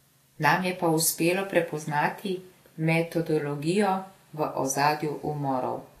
Nam je pa uspelo prepoznati metodologijo v ozadju umorov.